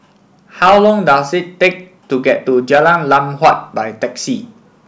how long does it take to get to Jalan Lam Huat by taxi